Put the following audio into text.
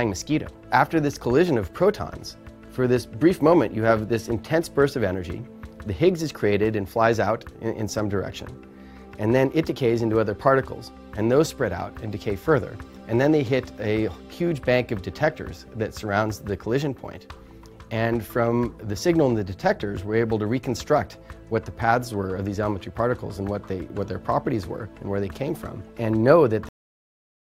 mosquito. After this collision of protons, for this brief moment, you have this intense burst of energy. The Higgs is created and flies out in, in some direction. And then it decays into other particles, and those spread out and decay further. And then they hit a huge bank of detectors that surrounds the collision point. And from the signal in the detectors, we're able to reconstruct what the paths were of these elementary particles and what, they, what their properties were and where they came from, and know that there